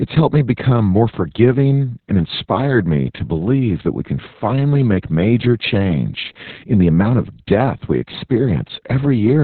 it's helped me become more forgiving and inspired me to believe that we can finally make major change in the amount of death we experience every year